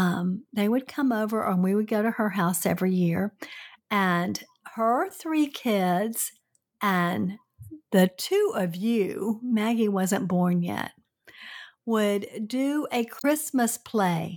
um, they would come over and we would go to her house every year. And her three kids and the two of you, Maggie wasn't born yet, would do a Christmas play